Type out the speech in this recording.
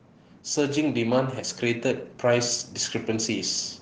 surging demand has created price discrepancies